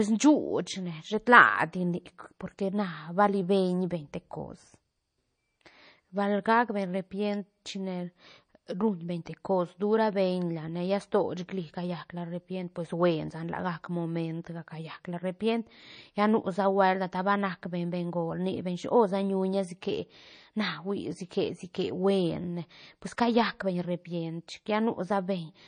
shuuchne shet la dinic porque na bali beñ-beñ te cos bal gac beñ repiend chine ruñ beñ te cos tura beñ lane lla sto chic li callac la repiend pues buen sane lagac momentga callac la repiend lla nusa buel a ta ba nac beñ bengol rni beñ oh sa ñuña sique na hui sique- sique buene pues callac beñ repiend chic lla nu sa beñ